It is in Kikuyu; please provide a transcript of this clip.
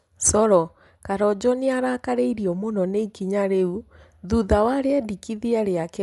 (Coro) Karonjo nĩarakaririo mũno nĩ ikinya rĩu thutha wa rĩendekithia rĩake